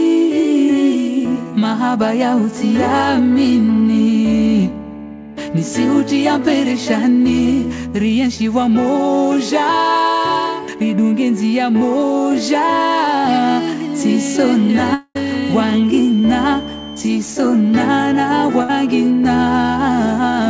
mabaya usiamini, nisihutia pereshani, rienshiwa moja ridunge ya moja tisona wangina tisona na wangina